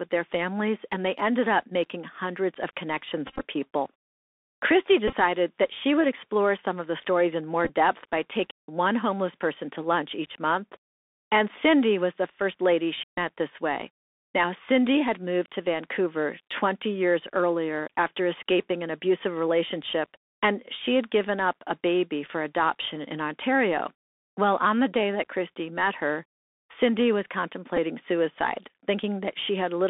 with their families, and they ended up making hundreds of connections for people. Kristi decided that she would explore some of the stories in more depth by taking one homeless person to lunch each month. And Cindy was the first lady she met this way. Now, Cindy had moved to Vancouver 20 years earlier after escaping an abusive relationship, and she had given up a baby for adoption in Ontario. Well, on the day that Kristi met her, Cindy was contemplating suicide, thinking that she had little